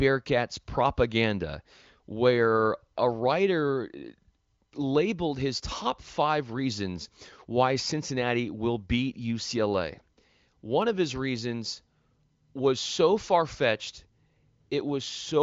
Bearcats propaganda where a writer labeled his top five reasons why Cincinnati will beat UCLA. One of his reasons was so far fetched, it was so